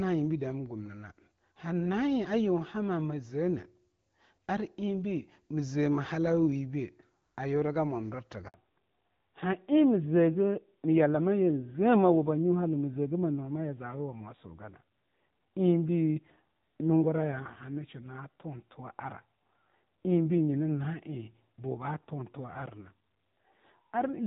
na'a eingbide amgum nina, na'a eing ayun hama mzene ar eingbei mzeme halauyawibei ayurga mwamdirtga, han eing meEge myalamaye zea mwuba nyo mzege mnuwama ya zawiya wamo a sogana, eingbei nunguraya hansha na tuntuwa'ara eingbei nyina na'aeing boba tuntuwarna. Ar